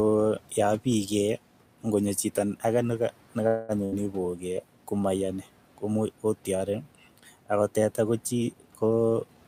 yapikee, ng'o nyo chito ake na ka na kanyoni pokokee, komaiyani komuu kotyare ako teta ko chii ko-